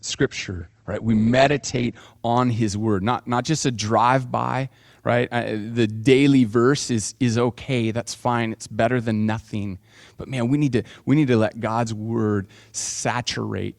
Scripture right? We meditate on his word, not, not just a drive by, right? I, uh, the daily verse is, is okay, that's fine, it's better than nothing. But man, we need to, we need to let God's word saturate